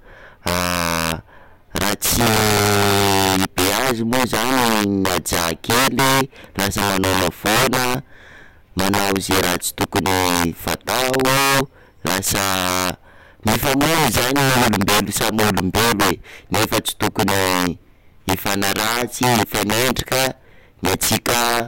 raha tsy beazy mo zany ny hajà kely lasa manaonao foana, manao ze raha tsy tokony fatao, lasa mifamono zany ny olombelo samy olombelo e, nefa tsy tokony hifanaratsy hifanenjika ny antsika